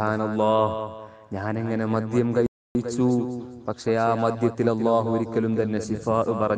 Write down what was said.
സുബാനല്ലാ ഞാനെങ്ങനെ മദ്യം കഴിച്ചു പക്ഷേ ആ മദ്യത്തിൽ അള്ളാഹു ഒരിക്കലും തന്നെ ശിഫാ